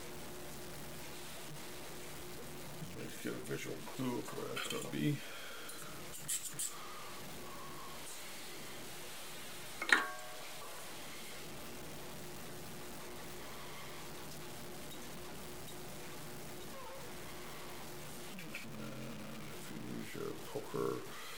Let's get a visual clue of where that's going to be. if you use your poker,